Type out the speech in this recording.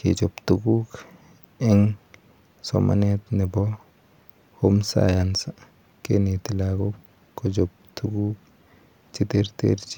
kechop tuguk en somanet nebo home science kineti lagok kochop tuguk cheterterjin